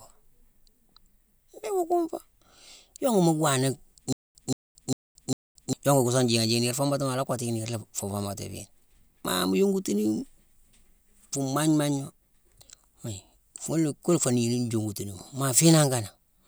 ba? Mbéé iwo kunfo. Yonguni mu gwanna yongu kini song njiigane jiigane. Niir foomatimo, a la kottu yicki niir laa fu foomati fiine. Maa mu yongutini fuu magne magne, mu yick. Ghune-kuna féé niini njongutinima. Maa fiinangh kanack,